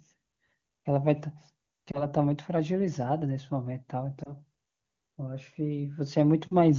Ela vai tá, que tá muito fragilizada nesse momento, e tal. Então, eu acho que você é muito mais